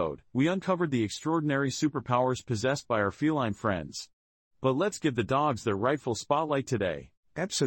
we uncovered the extraordinary superpowers possessed by our feline friends. But let's give the dogs their rightful spotlight today.